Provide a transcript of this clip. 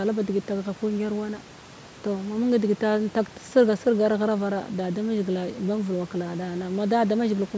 ghala ba degi tag kungyar wana toh ma mung degita in tag tasirga sirgan ghuavara da da mazhigila bam vulwa kəla dana ma dada mazhigil